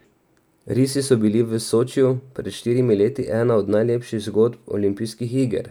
Risi so bili v Sočiju pred štirimi leti ena od najlepših zgodb olimpijskih iger.